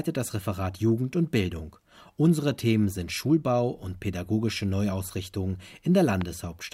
das Referat Jugend und Bildung. Unsere Themen sind Schulbau und pädagogische Neuausrichtungen in der Landeshauptstadt.